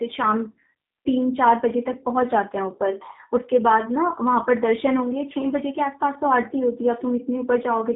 शाम तीन चार बजे तक पहुंच जाते हैं ऊपर उसके बाद ना वहां पर दर्शन होंगे छह बजे के आसपास तो आरती होती है अब तुम इतने ऊपर जाओगे